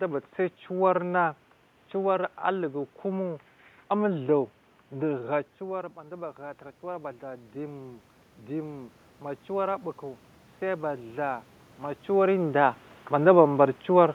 ciwarna na ciwar alugu komu umdowo dur ha ciwar a ba da dum dum ma ciwar abuku ciwar a ba da ma ciwar udiya da aba bari ciwar